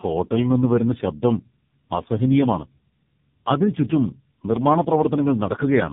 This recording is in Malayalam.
ഹോട്ടലിൽ നിന്ന് വരുന്ന ശബ്ദം അസഹനീയമാണ്, അതിന് ചുറ്റും നിർമ്മാണ പ്രവർത്തനങ്ങൾ നടക്കുകയാണ്.